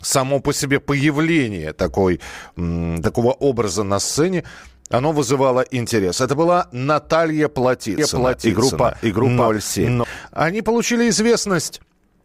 само по себе появление такой, такого образа на сцене оно вызывало интерес. Это была Наталья Платицына и группа 07. Они получили известность